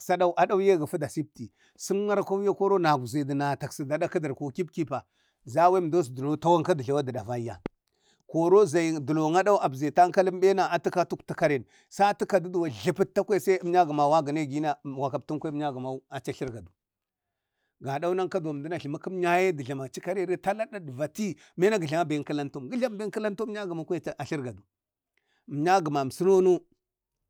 a dau, adauye gafu da taksi da siuye dasipti. sək marakwauye korau nazədə na adak kədərkə kipkip, zawem du əsdu tawanɓa dəjlawa ɗavaiya. Koro zayin duloŋ aɗau abzeta akalən ɓena atəka akta karen, sa atu kadəna tlapəlta sai əmnyagəmau a gəne ɗina, wakaptəm kwaya əmnyagəmau, achi a tlargaɗu. Kaɗau, nanka əmdən ajlami karirena de jlama chi fen ɗaɗva ti, ɓena dədjlama fen ka lamtom ɓena gajlamu fen kəlamtona əmnyagəmau a tlərgaɗu. Ʒna əmnya gəmansəno no